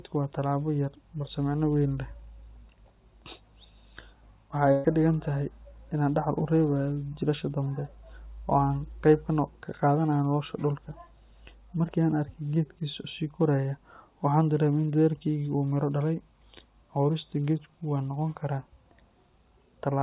geedku waa tallaabo yar, balse micno weyn leh. Waxa ay ka dhigan tahay in aan dhaxal u reebayo jiilasha dambe, oo aan ka qayb qaadanayo nolosha dhulka. Markii aan arkay geedkii oo sii koreya, waxaan dareemay in dadaalkaygii uu midho dhalay. Abuurista geeddu waxay noqon kartaa